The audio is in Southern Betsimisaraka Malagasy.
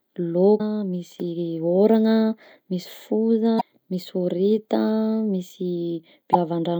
laoka, misy ôragna, misy foza, misy horita, misy bibilava